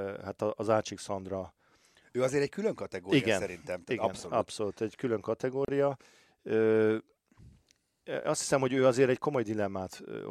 hát az Ácsik Szandra. Ő azért egy külön kategória igen, szerintem. igen, abszolút. abszolút, egy külön kategória. E, azt hiszem, hogy ő azért egy komoly dilemmát